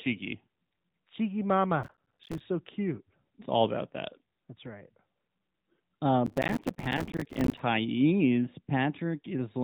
Cheeky. Cheeky Mama. She's so cute. It's all about that. That's right. Uh, back to Patrick and Thais. Patrick is